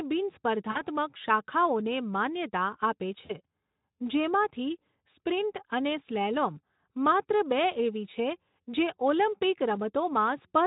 બિન સ્પર્ધાત્મક શાખાઓને માન્યતા આપે છે, જેમાંથી સ્પ્રિન્ટ અને સ્લેલોમ માત્ર બે એવી છે જે ઓલિમ્પિક રમતોમાં